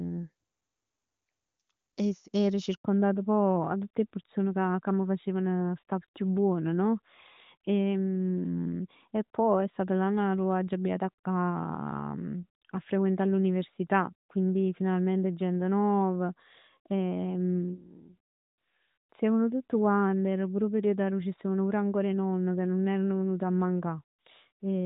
ero circondata poj 'a tutt 'e person ca ca m'facevn sta chiù buon no? E e poi è stato l'anno arò aggio abbiat a frequentà l'università, quindi finalmente gent nova, e steven tutt quant, era pur 'o periodo arò c' stevano pur ancora 'e nonni che nun erano venut 'a mancà.